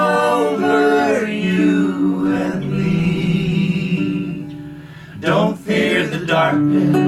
over you and me. Don't fear the darkness,